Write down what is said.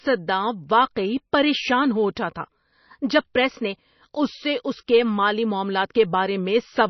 داں واقعی پریشان ہو اٹھا تھا جب پریس نے اس سے اس کے مالی معاملات کے بارے میں سوال